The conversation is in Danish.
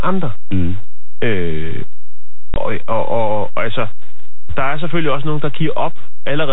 andre. Mm. Øh, og, og, og, og altså, der er selvfølgelig også nogen, der giver op allerede,